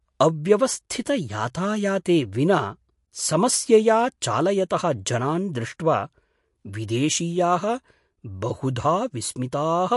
अव्यवस्थितयातायाते विना समस्यया चालयतः जनान् दृष्ट्वा विदेशीयाः बहुधा विस्मिताः